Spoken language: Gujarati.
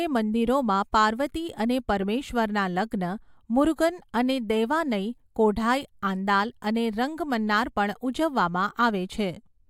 મંદિરોમાં પાર્વતી અને પરમેશ્વરના લગ્ન, મુરુગન અને દૈવાનઈ, કોઢાઈ આંદાલ અને રંગમન્નાર પણ ઉજવવામાં આવે છે.